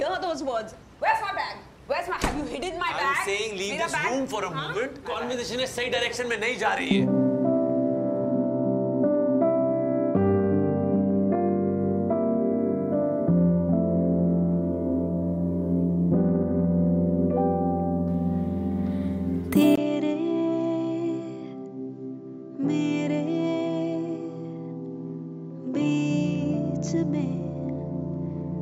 hear those words. Where's my bag? Where's my? Have you hidden my I'm bag? I'm saying leave Mera this bag? room for a huh? moment. Conversation सही direction में नहीं जा रही है.